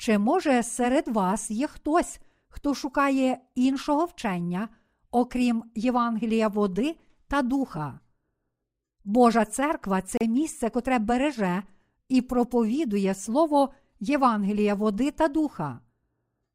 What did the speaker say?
Чи може серед вас є хтось, хто шукає іншого вчення, окрім Євангелія води та духа? Божа церква це місце, котре береже і проповідує слово Євангелія води та духа.